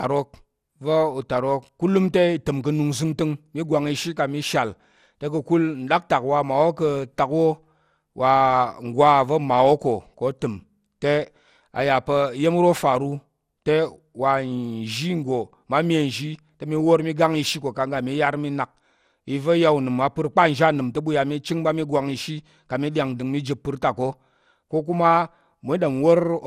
atarok, va̱ utarok kulum te i təm ka̱ anung nzəngtəng, mi gwang ishi kang mi shal te ka̱kul nɗaktak wa mmawo ka̱ atak wó wa nngwa va̱ mmawo ko kang o təm te a yà pa̱ iya̱m nro faru te wa nzhi nggo mma me te mi wor mi gang ishi ko kang mi yar mi nak, iva̱ ya unəm apər kpan nzhi anəm te mi wor chər mi ga mi ɗyáng ndəng mi ɓa mi jip ko, ko kuma mi ɗom wor